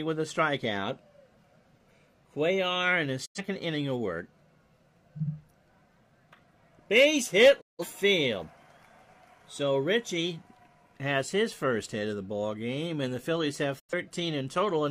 with a strikeout. Cuellar in his second inning of work. Base hit field. So Richie has his first hit of the ball game, and the Phillies have 13 in total, and